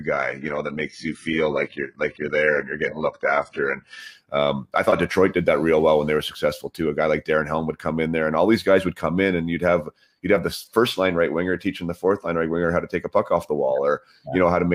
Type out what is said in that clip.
guy you know that makes you feel like you're like you're there and you're getting looked after and um, i thought detroit did that real well when they were successful too a guy like darren helm would come in there and all these guys would come in and you'd have you'd have the first line right winger teaching the fourth line right winger how to take a puck off the wall or you know how to